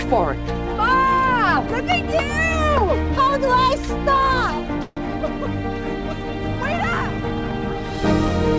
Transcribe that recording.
forward. Ah! Look at you! Hold on.